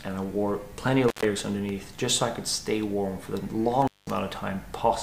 and I wore plenty of layers underneath just so I could stay warm for the longest amount of time possible